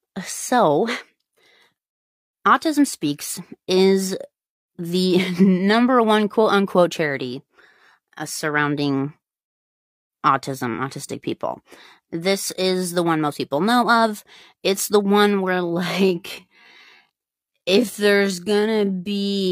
So, Autism Speaks is the number one quote unquote charity uh, surrounding autism, autistic people. This is the one most people know of. It's the one where, like, if there's going to be